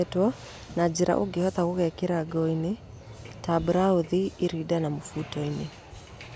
nanjĩra ũngĩhota gũgekĩra ngũonĩ ta blaũthi ĩrĩnda na mubuto-ĩnĩ